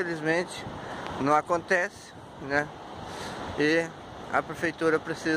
infelizmente não acontece, né? E a prefeitura precisa